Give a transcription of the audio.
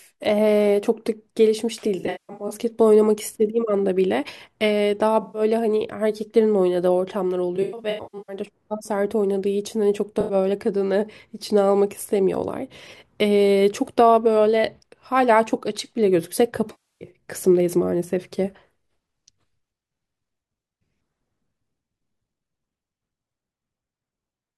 eee, çok da gelişmiş değiliz. Ya ben basketbol oynamak istediğim anda bile eee, daha böyle hani erkeklerin oynadığı ortamlar oluyor ve onlar da çok daha sert oynadığı için hani çok da böyle kadını içine almak istemiyorlar. Eee, çok daha böyle hala çok açık bile gözüksek kapalı kısımdayız maalesef ki.